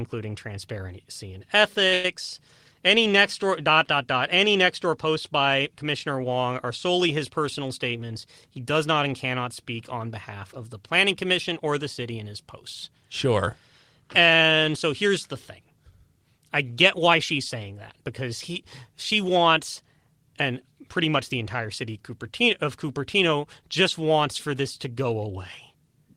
including transparency and ethics. Any Nextdoor dot dot dot any Nextdoor posts by Commissioner Wang are solely his personal statements. He does not and cannot speak on behalf of the Planning Commission or the city in his posts. Sure. And so here's the thing. I get why she's saying that because he she wants and pretty much the entire city Cupertino, of Cupertino just wants for this to go away.